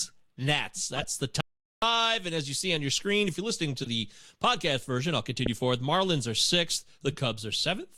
Nats. That's the top five. And as you see on your screen, if you're listening to the podcast version, I'll continue forward. Marlins are sixth. The Cubs are seventh.